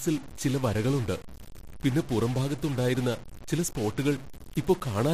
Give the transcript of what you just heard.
ചില വരകളുണ്ട് ,പിന്നെ പുറംഭാഗത്ത് ഉണ്ടായിരുന്ന ചില സ്പോട്ടുകൾ ഇപ്പൊ കാണാനില്ല.